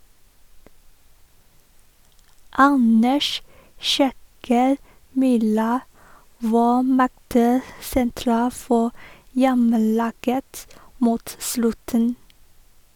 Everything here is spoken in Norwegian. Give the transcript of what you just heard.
Anders Skiaker Myhra var meget sentral for hjemmelaget mot slutten.